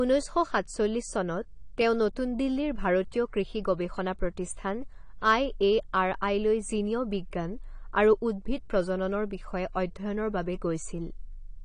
ঊনৈছ শ সাতচল্লিছ চনত তেওঁ নতুন দিল্লীৰ ভাৰতীয় কৃষি গৱেষণা প্ৰতিষ্ঠান আই এ আৰ আইলৈ জিনীয় বিজ্ঞান আৰু উদ্ভিদ প্ৰজননৰ বিষয়ে অধ্যয়নৰ বাবে গৈছিল৷